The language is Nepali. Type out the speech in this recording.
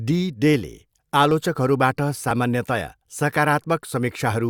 डी डेले आलोचकहरूबाट सामान्यतया सकारात्मक समीक्षाहरू